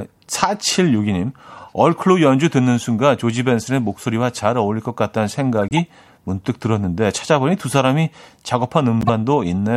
4762님, 얼클로 연주 듣는 순간 조지 벤슨의 목소리와 잘 어울릴 것 같다는 생각이 문득 들었는데 찾아보니 두 사람이 작업한 음반도 있네요.